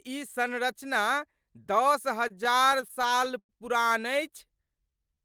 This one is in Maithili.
ई संरचना दश हजार साल पुरान अछि?